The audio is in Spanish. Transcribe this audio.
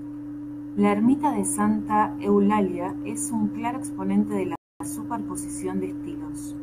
La ermita de Santa Eulalia es un claro exponente de la superposición de estilos.